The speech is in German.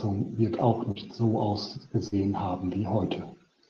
wird auch nicht so ausgesehen haben wie heute.